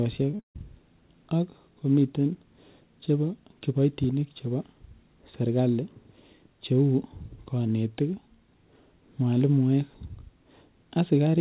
ak komiten chebo kiboitinik chebo serikali cheu konetik, mwalimuek ,askarik